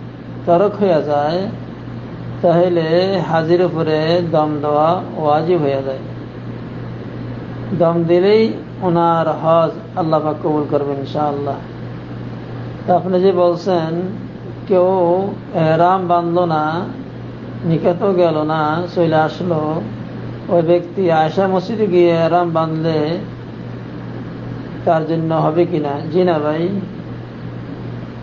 তরক হইয়া যায় তাহলে হাজির উপরে দম দেওয়া ওয়াজিব হইয়া যায় দম দিলেই ওনার হজ আল্লাহ কবুল করবেন ইনশাআল্লাহ আপনি যে বলছেন কেউ রাম বাঁধল না নিকেতও গেল না চলে আসলো ওই ব্যক্তি আয়সা মসজিদে গিয়ে রাম বাঁধলে তার জন্য হবে কিনা জি না ভাই